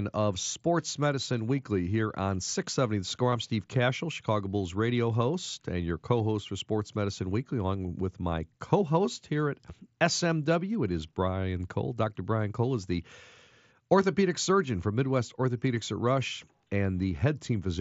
of Sports Medicine Weekly here on 670 The Score. I'm Steve Kashul, Chicago Bulls radio host, and your co host for Sports Medicine Weekly, along with my co host here at SMW. It is Brian Cole. Dr. Brian Cole is the orthopedic surgeon for Midwest Orthopedics at Rush and the head team